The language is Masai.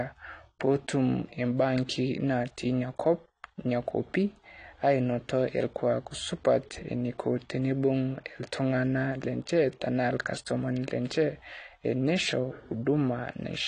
pootum o bankii naati nya nkop nyaa nkopii ainooto elkwaak supaat eneko tenebuung' iltung'anak lenchee taana elkasutumani lenchee eneshoo huduma